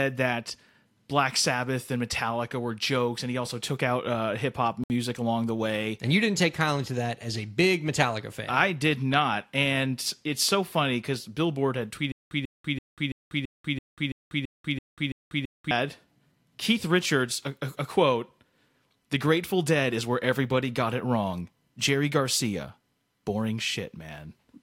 that Black Sabbath and Metallica were jokes, and he also took out uh, hip hop music along the way. And you didn't take kindly to that as a big Metallica fan. I did not, and it's so funny because Billboard had tweeted had Keith Richards a, a, a quote: "The Grateful Dead is where everybody got it wrong." Jerry Garcia, boring shit, man.